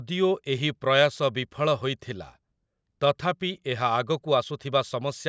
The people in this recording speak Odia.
ଯଦିଓ ଏହି ପ୍ରୟାସ ବିଫଳ ହୋଇଥିଲା, ତଥାପି ଏହା ଆଗକୁ ଆସୁଥିବା